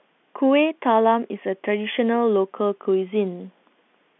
Kuih Talam IS A Traditional Local Cuisine